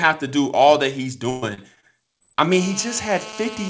have to do all that he's doing, I mean, he just had 58